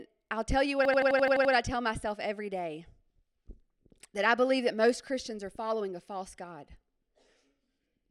I'll tell you what I tell myself every day that I believe that most Christians are following a false God.